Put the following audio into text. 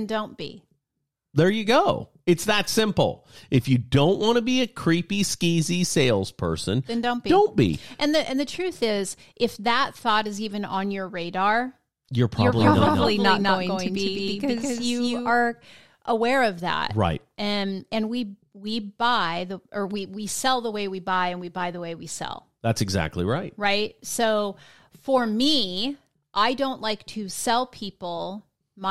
don't be. There you go. It's that simple. If you don't want to be a creepy, skeezy salesperson, then don't be. Don't be. And the and the truth is, if that thought is even on your radar, you're probably you're probably not, not going to be because you are aware of that. Right. And and we we buy the or we we sell the way we buy and we buy the way we sell. That's exactly right. Right? So for me, I don't like to sell people my